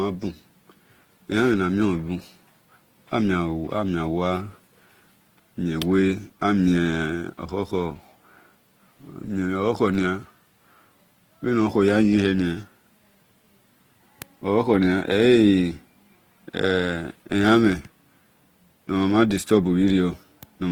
omamabu elamhen namic orhu amia- wa amie we amio khor-khor olokhor nia bheno. okhor yayin niuee lamhen na mama distub.